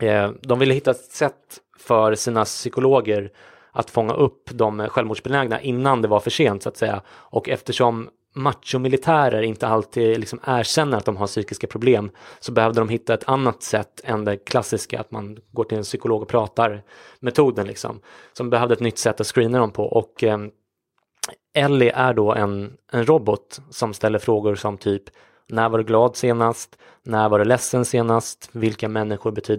Eh, de ville hitta ett sätt för sina psykologer att fånga upp de självmordsbenägna innan det var för sent så att säga. Och eftersom machomilitärer inte alltid liksom erkänner att de har psykiska problem så behövde de hitta ett annat sätt än det klassiska att man går till en psykolog och pratar metoden liksom. Så de behövde ett nytt sätt att screena dem på och eh, Ellie är då en, en robot som ställer frågor som typ när var du glad senast? När var du ledsen senast? Vilka människor betyder